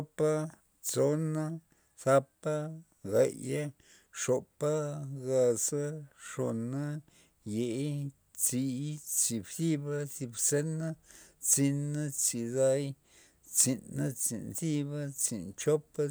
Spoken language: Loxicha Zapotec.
Chopa tsona thapa gaya xopa gaza xona yei tzi tzi thiba thib zena tzin tzida tzin'a tzin thiba tzin chopa